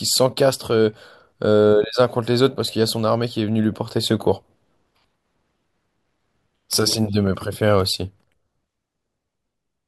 s'encastrent euh, euh, les uns contre les autres parce qu'il y a son armée qui est venue lui porter secours. Ça, c'est une de mes préférées aussi.